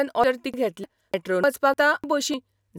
oyster ticket घेतल्यार मॅट्रोनय वचपाक जाता बशीनूय,